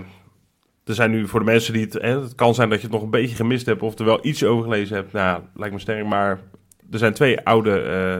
er zijn nu voor de mensen die het... Hè, het kan zijn dat je het nog een beetje gemist hebt of er wel iets over gelezen hebt. Nou, lijkt me sterk, maar er zijn twee oude... Eh,